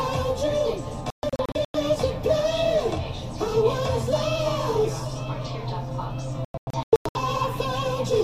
found you in the music playing. I was lost till I found